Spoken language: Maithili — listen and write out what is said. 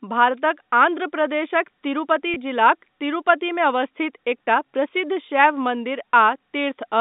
भारतक आन्ध्र प्रदेशक तिरुपति जिलाक तिरुपतिमे अवस्थित एकटा प्रसिद्ध शैव मन्दिर आ तीर्थ